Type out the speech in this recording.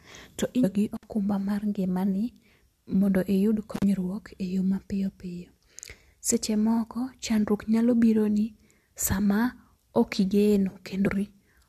To gi okumba mar ngima ni mondo iyud konyruok e yo mapiyo piyo. Seche moko chandruok nyalo biro ni sama ok igeno kendo iikori.